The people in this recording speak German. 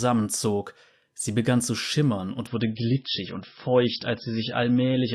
zusammenzog. Sie begann zu schimmern und wurde glitschig und feucht, als sie sich allmählich